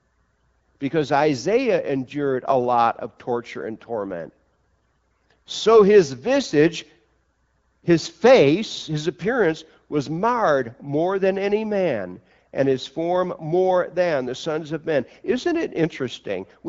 because Isaiah endured a lot of torture and torment. So his visage, his face, his appearance was marred more than any man and his form more than the sons of men. Isn't it interesting?